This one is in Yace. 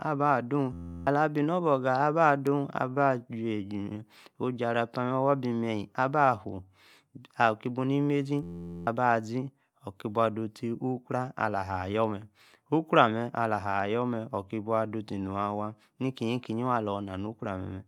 aba do, ala bi noboga aba do, así anata Otie awaa mazi, abasi awaa niokukwor ojiepa, ortie bul to nímají abasi, Otta waa Okrow kpem, akosi eno,